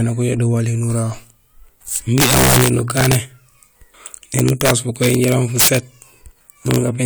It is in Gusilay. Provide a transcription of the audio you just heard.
nak uya do wali nuraaw; éni amañéén nukané, néni utaas fukoyi jaraam fuséét nuŋa gapéñé